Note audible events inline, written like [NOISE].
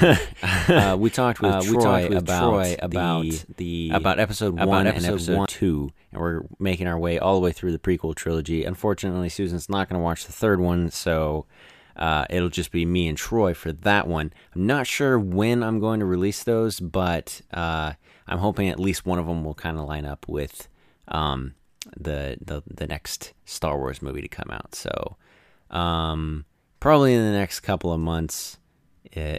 [LAUGHS] uh, we talked with Troy about the about episode one and episode two, and we're making our way all the way through the prequel trilogy. Unfortunately, Susan's not going to watch the third one, so uh, it'll just be me and Troy for that one. I'm not sure when I'm going to release those, but uh, I'm hoping at least one of them will kind of line up with um, the, the the next Star Wars movie to come out. So um, probably in the next couple of months, it's